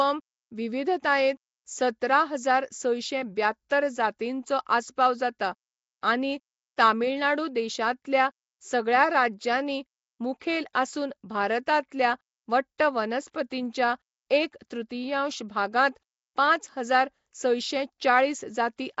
विविधतायेंत सतरा हजार सयशे ब्यात्तर जातींचो आस्पाव जाता आनी तामिळनाडू देशांतल्या सगळ्या राज्यांनी मुखेल आसून भारतांतल्या वट्ट वनस्पतींच्या एक तृतियांश भागांत पांच हजार सयशे चाळीस जाती